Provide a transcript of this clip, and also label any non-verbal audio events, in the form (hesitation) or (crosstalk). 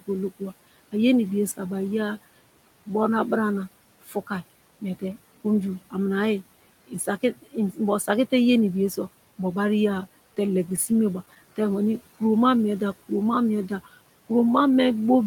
ke olokua a ye na ibiye so abari yea-a bo na bra na ayi (hesitation) i bo saki te legi simeba te krama mie da krama mie da krama me bo